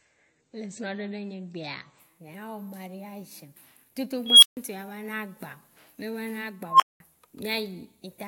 Le srɔ ɖeɖe nye gbea, ŋdza wɔ mariage. Tutu ŋutsu ya va na agba. Ne eva na gba mí ya yi Etat